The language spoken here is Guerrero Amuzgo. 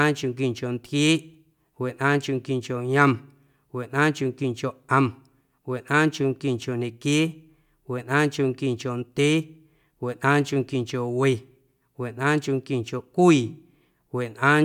wenꞌaaⁿnchonquincho ntquieeꞌ, wenꞌaaⁿnchonquincho yom, wenꞌaaⁿnchonquincho ꞌom, wenꞌaaⁿnchonquincho ñequiee, wenꞌaaⁿnchonquincho ndyee, wenꞌaaⁿnchonquincho we, wenꞌaaⁿnchonquincho cwii, wenꞌaaⁿnchonqui,